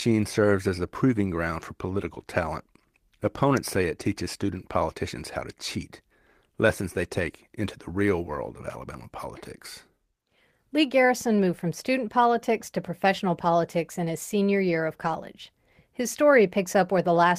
machine serves as a proving ground for political talent. Opponents say it teaches student politicians how to cheat, lessons they take into the real world of Alabama politics. Lee Garrison moved from student politics to professional politics in his senior year of college. His story picks up where the last